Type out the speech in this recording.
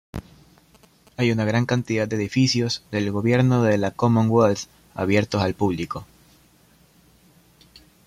Hay una gran cantidad de edificios del gobierno de la Commonwealth abiertos al público.